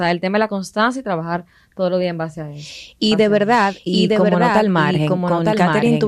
sea, el tema es la constancia y trabajar todos los días en base a eso. Y de verdad, y como nota al margen, con Katherine